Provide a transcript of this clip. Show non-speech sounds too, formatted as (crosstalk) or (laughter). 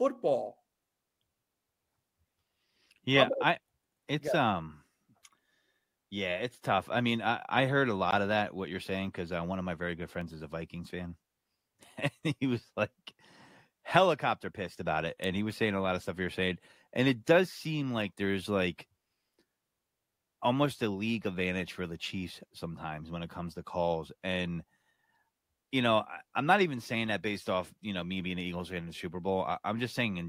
football. Yeah, I it's yeah. um yeah, it's tough. I mean, I, I heard a lot of that what you're saying because uh, one of my very good friends is a Vikings fan. (laughs) and he was like, helicopter pissed about it. And he was saying a lot of stuff you were saying. And it does seem like there's like almost a league advantage for the Chiefs sometimes when it comes to calls. And you know, I'm not even saying that based off, you know, me being the Eagles fan in the Super Bowl. I, am just saying in